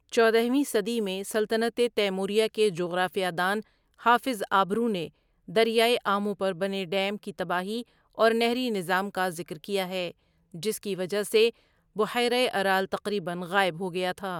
چودہ ویں صدی میں سلطنت تیموریہ کے جغرافیہ دان حافظ آبرو نے دریائے آمو پر بنے ڈیم کی تباہی اور نہری نظام کا ذکر کیا ہے جس کی وجہ سے بحیرہ ارال تقریباً غائب ہو گیا تھا.